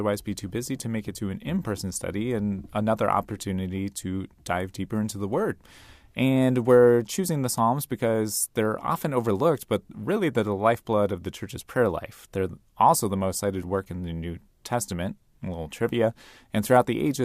otherwise be too busy to make it to an in person study and another opportunity to dive deeper into the Word. And we're choosing the Psalms because they're often overlooked, but really they're the lifeblood of the church's prayer life. They're also the most cited work in the New Testament, little trivia. And throughout the ages,